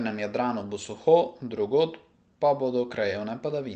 Jadranu bo suho, drugod pa bodo krajevne padavine.